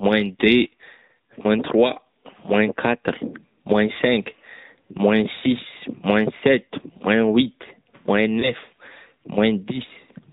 moins deux, moins trois, moins quatre, moins cinq, moins six, moins sept, moins huit, moins neuf, moins dix,